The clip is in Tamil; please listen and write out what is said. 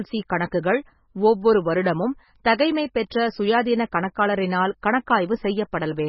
கணக்குகள் ஒவ்வொரு வருடமும் தகைமைபெற்ற சுயாதீன கணக்காளரினால் கணக்காய்வு செய்யப்படல்